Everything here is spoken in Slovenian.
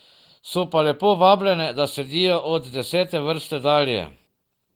So pa lepo vabljene, da sedijo od desete vrste dalje.